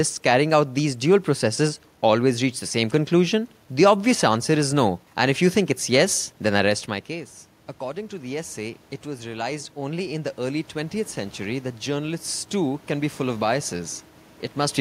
carrying out these dual processes always reach the same conclusion? The obvious answer is no, and if you think it's yes, then I rest my case. According to the essay, it was realized only in the early 20th century that journalists too can be full of biases. It must be